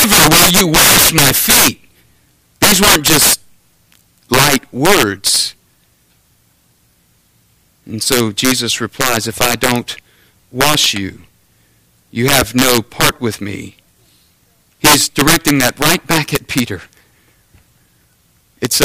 will you wash my feet. These weren't just light words. And so Jesus replies, If I don't wash you. You have no part with me. He's directing that right back at Peter. It's